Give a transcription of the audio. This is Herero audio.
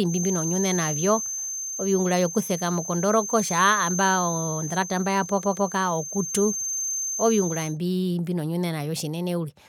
mbimbinonyune navyo, oviungura vyokusekama okondoroka otja aahaa imba ondarata yapoka okutu ooviungura mbimbi nonyune navyo tjinene uri,